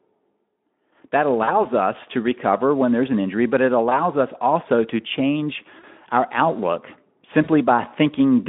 That allows us to recover when there's an injury, but it allows us also to change our outlook simply by thinking